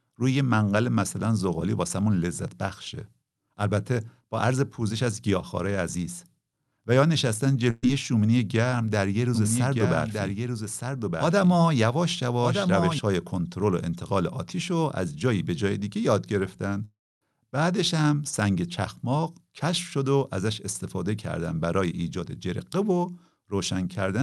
روی منقل مثلا زغالی واسمون لذت بخشه البته با عرض پوزش از گیاهخواره عزیز و یا نشستن جلوی یه شومینی گرم در یه روز سرد و برفی آدما یواش یواش روش های کنترل و انتقال آتیش رو از جایی به جای دیگه یاد گرفتن بعدش هم سنگ چخماق کشف شد و ازش استفاده کردن برای ایجاد جرقه و روشن کردن